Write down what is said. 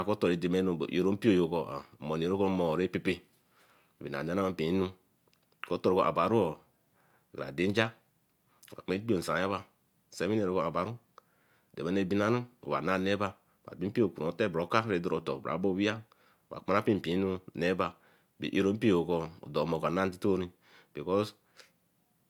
oku otoyo edeme enu ero mpioyo meney ray so moor ray pepe e nah jara pee enu. Oku etoryo bah deenja oka kpe ekpee nsa oba nse wine abereabaru kabarenu rah binaru awa nah neeba owabin mpio curan ateh bro Okah bro abo wia. Outra kparan pe pee nu nneba arompio cu o der amor ka nath intito ni because